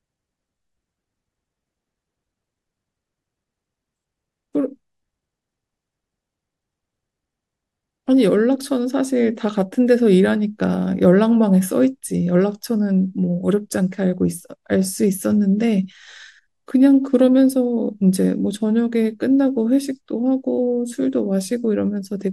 아니 연락처는 사실 다 같은 데서 일하니까 연락망에 써 있지. 연락처는 뭐 어렵지 않게 알고 있어 알 수 있었는데 그냥 그러면서 이제 뭐 저녁에 끝나고 회식도 하고 술도 마시고 이러면서 되게